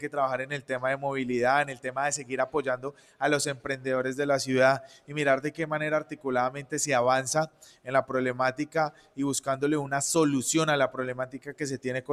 que trabajar en el tema de movilidad, en el tema de seguir apoyando a los emprendedores de la ciudad y mirar de qué manera articuladamente se avanza en la problemática y buscándole una solución a la problemática que se tiene con